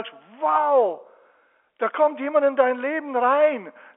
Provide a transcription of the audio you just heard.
wow, da kommt jemand in dein Leben rein,